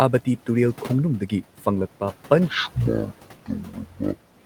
ꯑꯝꯔꯥꯕꯇꯤ ꯇꯨꯔꯦꯜ ꯈꯣꯡꯅꯨꯡꯗꯒꯤ ꯐꯪꯂꯛꯄ ꯄꯟꯆ ꯃꯥꯔꯛ ꯇꯧꯔꯕ